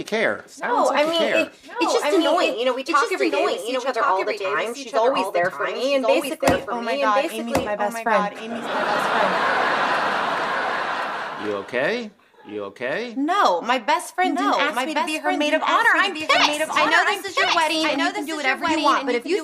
Sounds like you care. No, I mean, it, it's just annoying. You know, we talk every day, we see each other all the time. She's always there for me, and basically, oh my God, Amy's my best friend. You okay? No, my best friend didn't ask me to be her maid of honor. I'm pissed. I know this is your wedding and you can do